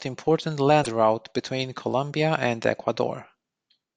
important land route between Colombia and Ecuador.